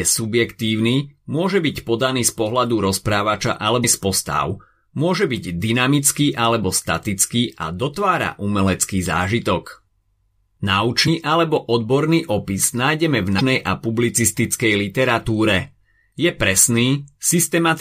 subjektívny, môže byť podaný z pohľadu rozprávača alebo z postav, môže byť dynamický alebo statický a dotvára umelecký zážitok. Naučný alebo odborný opis nájdeme v naučnej a publicistickej literatúre, je presný, systematicky